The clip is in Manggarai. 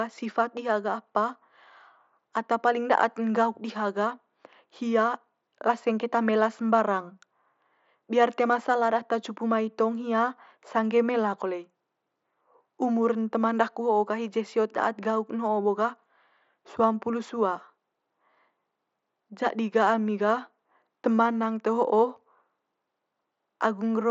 sifat diha gah apa ata paling daat'n gauk diha gah, hia laseng keta mela sembarang, biar toe ma sala data cupu mai tong hia sangge mela kole i. Umur ne teman daku ho'o gah hi jesi hot daat gauk'n ho'o bo gah suampulu sua. Jadi gah ami gah teman nang te ho'o agu ngger